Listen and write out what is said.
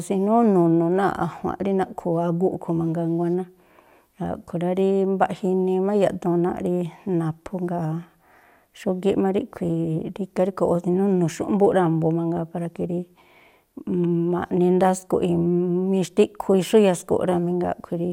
sinóó nu̱nu̱ náa̱ꞌ a̱jua̱nꞌ rí naꞌkhu̱u̱ aguꞌ a̱ꞌkhui̱ mangaa nguáná. A̱ꞌkhui̱ rá rí mbaꞌja inii má yaꞌduun náa̱ꞌ rí naphú jngáa̱ xógíꞌ má ríꞌkhui̱ rígá o̱ sinó nu̱xu̱ꞌmbúꞌ ra̱mbu̱ mangaa para ke rí ma̱ꞌni ndasko̱ꞌ mixtiꞌkhu xú iyasko̱ꞌ rámí. Jngáa̱ a̱ꞌkhui̱ rí